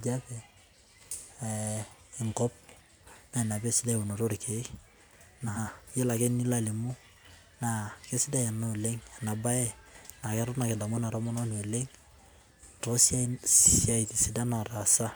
enkijape enkop, naa inia paasidai eunoto orkiek, naa yiolo ake enilo alimu naa kaisidai ena oleng', ena baye, aketon naa kidamu ena tomononi oleng', toosiatin sidai naataasa,